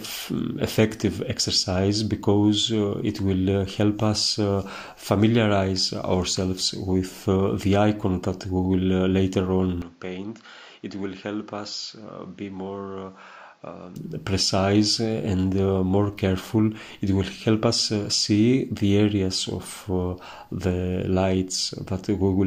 effective exercise because it will help us familiarize ourselves with the icon that we will later on paint. It will help us be more uh, precise and uh, more careful it will help us uh, see the areas of the lights that we will